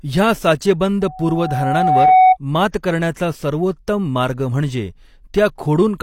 ह्या साचेबंद पूर्वधारणांवर मात करण्याचा सर्वोत्तम मार्ग म्हणजे त्या खोडून